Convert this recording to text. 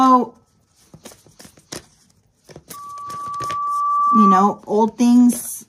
So, you know, old things